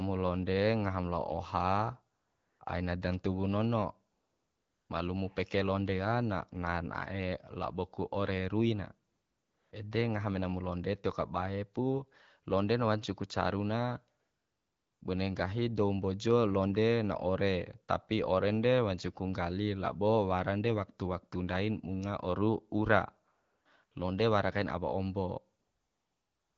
mu londe ngaham lao oha aina da ntuwu nono ma alumu peke londe ka na na na'e labo ku ore rui na ede ngaha mena mu londe tio kabae pu londe na wancu ku caru na bune nggahi dou mbojo londe na ore tapi oren de wancu ku nggalin labo waran de waktu waktu ndain unga oru ura londe wara kain awa ombo